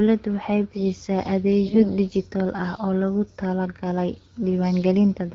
Dawladdu waxay bixisaa adeegyo dhijitaal ah oo loogu talagalay diiwaangelinta